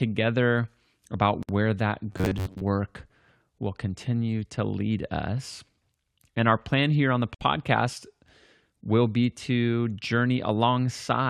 together about where that good work will continue to lead us. And our plan here on the podcast will be to journey alongside